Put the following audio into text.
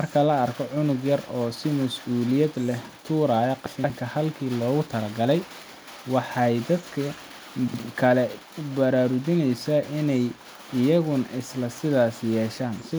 marki la arka cunug turaya qashinka waxee dadka kale bararujoneysa in iyaguna sithas yeshan